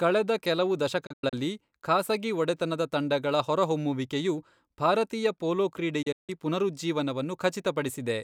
ಕಳೆದ ಕೆಲವು ದಶಕಗಳಲ್ಲಿ, ಖಾಸಗಿ ಒಡೆತನದ ತಂಡಗಳ ಹೊರಹೊಮ್ಮುವಿಕೆಯು ಭಾರತೀಯ ಪೋಲೋ ಕ್ರೀಡೆಯಲ್ಲಿ ಪುನರುಜ್ಜೀವನವನ್ನು ಖಚಿತಪಡಿಸಿದೆ.